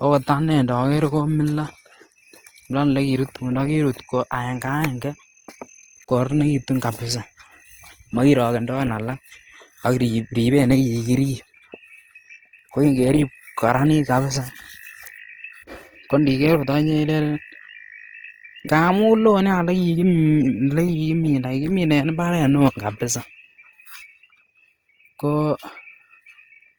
okot anee ndoger komilon ole kirutundo. Kirut aenge aenge kogoronenitun kabisa... Mokorokendoen alak ak ribet ne kikirib ko kingerib ko Karanit kabisa ko ndiger ot okinyee